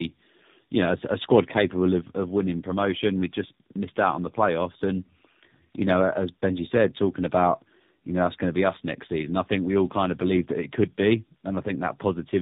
you know, a, a, squad capable of, of winning promotion. We just missed out on the playoffs, and you know, as Benji said, talking about you know that's going to be us next season. I think we all kind of believe that it could be, and I think that positivity